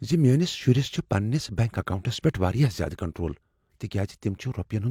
ز میٛٲنس شرس چھ پننس بنٛک اکاونٹس پیٹھ واریاہ زیٛادٕ کنٹرول، تکیاز تم چھ رۄپین ہنٛد